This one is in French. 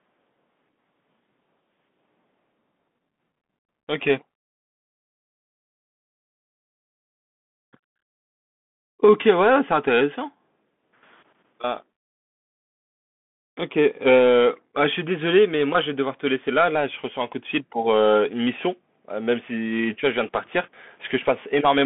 ok. Ok, ouais, c'est intéressant. Ah, ok, euh, ah, je suis désolé, mais moi je vais devoir te laisser là. Là, je reçois un coup de fil pour euh, une mission, euh, même si tu vois, je viens de partir, parce que je passe énormément